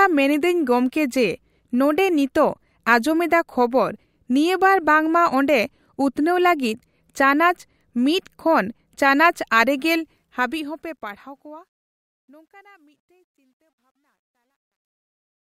ᱢᱮᱱᱮᱫᱟᱹᱧ ᱜᱚᱝᱠᱮ ᱡᱮ, ᱱᱚᱸᱰᱮ ᱱᱤᱛᱚᱜ ᱟᱸᱡᱚᱢ ᱮᱫᱟ ᱠᱷᱚᱵᱚᱨ ᱱᱤᱭᱟᱹᱵᱟᱨ ᱵᱟᱝᱢᱟ ᱚᱸᱰᱮ ᱩᱛᱱᱟᱹᱣ ᱞᱟᱹᱜᱤᱫ ᱪᱟᱱᱟᱪ ᱢᱤᱛ ᱠᱷᱚᱱ ᱪᱟᱱᱟᱪ ᱟᱨᱮ, ᱜᱮᱞ, ᱦᱟᱹᱵᱤᱡ ᱦᱚᱸᱯᱮ ᱯᱟᱲᱦᱟᱣ ᱠᱚᱣᱟ᱾ ᱱᱚᱝᱠᱟᱱᱟᱜ ᱢᱤᱫᱴᱮᱡ ᱪᱤᱱᱛᱟᱹ ᱵᱷᱟᱵᱱᱟ ᱪᱟᱞᱟᱜ ᱠᱟᱱᱟ᱾